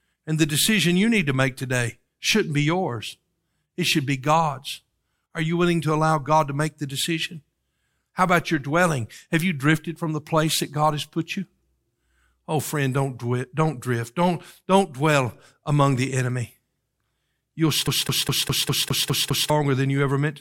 And the decision you need to make today shouldn't be yours, it should be God's. Are you willing to allow God to make the decision? How about your dwelling? Have you drifted from the place that God has put you? Oh, friend, don't, don't drift. Don't, don't dwell among the enemy. You'll stay longer than you ever meant to